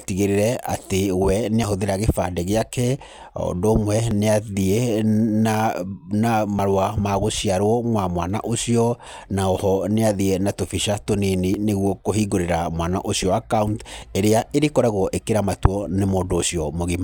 atigĩrĩre atĩ we nĩ ahũthĩra gĩbandĩ gĩake, oũndũ ũmwe nĩ athiĩ na na marũa magũciarwo ma mwana ũcio, na oho nĩ athiĩ na tũbica tũnini nĩguo kũhingũrĩra mwana ũcio akaunti ĩrĩa ĩrĩkoragwo ĩkĩramatwo nĩ mũndũ ũcio mũgima.